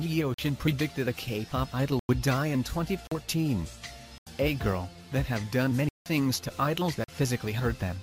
Yeoshin predicted a K-pop idol would die in 2014. A girl, that have done many things to idols that physically hurt them,